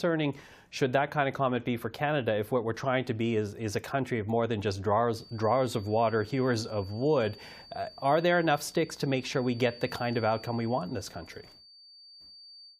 concerning should that kind of comment be for Canada if what we're trying to be is, is a country of more than just drawers, drawers of water, hewers of wood? Uh, are there enough sticks to make sure we get the kind of outcome we want in this country?